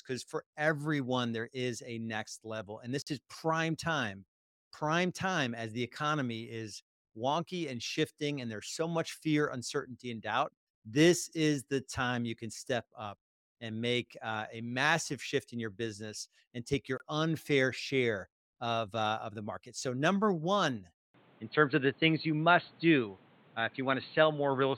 because for everyone, there is a next level. And this is prime time prime time as the economy is wonky and shifting and there's so much fear, uncertainty, and doubt. This is the time you can step up and make uh, a massive shift in your business and take your unfair share of, uh, of the market. So, number one, in terms of the things you must do uh, if you want to sell more real